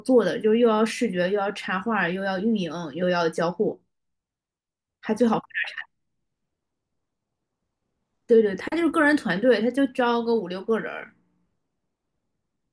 做的，就又要视觉，又要插画，又要运营，又要交互，还最好，对对，他就是个人团队，他就招个五六个人儿，